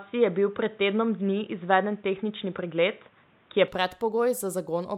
je bil pred tednom dni izveden tehnični pregled, ki je predpogoj za zagon